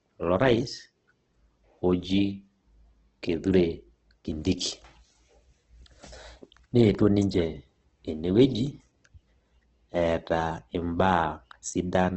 loo rais oji kithure khindiki netuo ninche ene etaa mbaa sidan